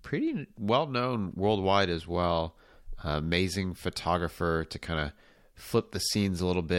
pretty well known worldwide as well. Uh, amazing photographer to kind of flip the scenes a little bit